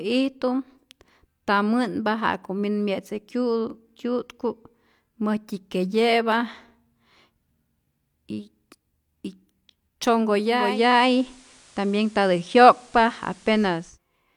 ijtu nta mä'npa ja'ku min mye'tzye kyu' kyu'tku' mäjtyi keye'pa y y tzyonkoya'i tambien ntatä jyo'kpa apenas